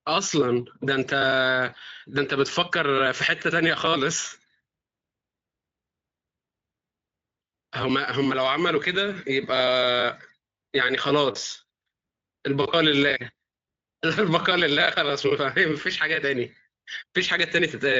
اصلا ده انت ده انت بتفكر في حتة تانية خالص هم هم لو عملوا كده يبقى يعني خلاص البقاء لله البقاء لله خلاص فاهم مفيش حاجة تاني مفيش حاجة تانية تتقال